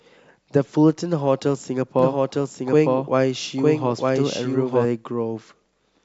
The Fullerton Hotel Singapore Kwong Wai Shiu Hospital and River Valley Grove